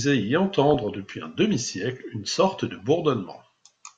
disaient y entendre depuis un demi-siècle une sorte de bourdonnement.